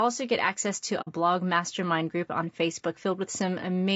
also get access to blog mastermind group on Facebook filled with some